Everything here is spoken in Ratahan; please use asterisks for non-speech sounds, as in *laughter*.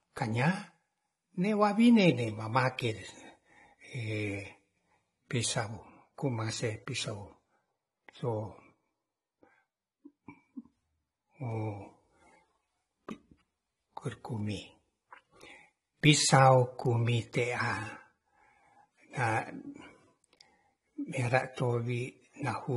kanya newabinene mamak *hesitation* pisau kumase pisau so mo purkumi pisau kumi te' *hesitation* mera towi nahure